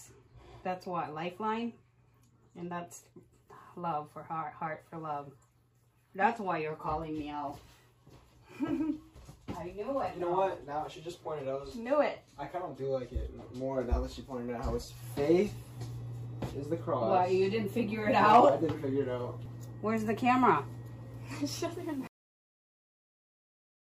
That's what? Lifeline? And that's love for heart, heart for love. That's why you're calling me out. I knew it. You know what? Now she just pointed out. She knew it. I kind of do like it more now that she pointed out how it's faith is the cross. What? You didn't figure it out? I didn't figure it out. Where's the camera? I'm Legally blind, I can